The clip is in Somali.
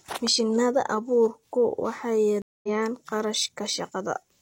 Mashiinnada abuurku waxay yareeyaan kharashka shaqada.